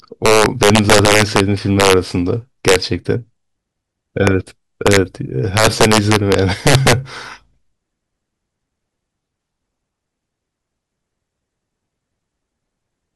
O benim zaten en sevdiğim filmler arasında. Gerçekten. Evet. Evet. Her sene izlerim yani.